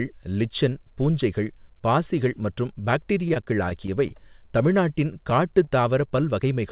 lichen, பூஞ்சைகள், பாசிகள் மற்றும் பாக்டீரியாக்கள் ஆகியவை தமிழ்நாட்டின் காட்டுத் தாவரப் பல்வகைமைகளில்